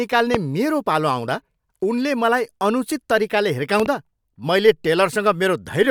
निकाल्ने मेरो पालो आउँदा उनले मलाई अनुचित तरिकाले हिर्काउँदा मैले टेलरसँग मेरो धैर्य